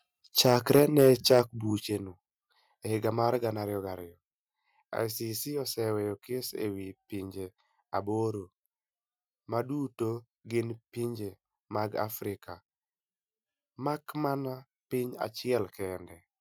Chakre ne chak bucheno e higa mar 2002, ICC oseyawo kes e wi pinje aboro - ma duto gin pinje mag Afrika mak mana piny achiel kende.